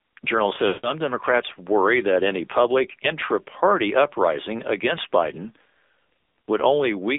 Journal says some Democrats worry that any public intra-party uprising against Biden would only weaken